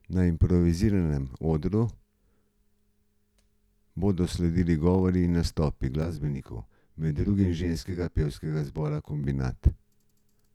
Na improviziranem odru bodo sledili govori in nastopi glasbenikov, med drugim ženskega pevskega zbora Kombinat.